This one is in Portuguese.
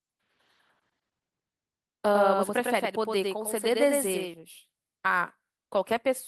ah, você prefere poder conceder desejos a qualquer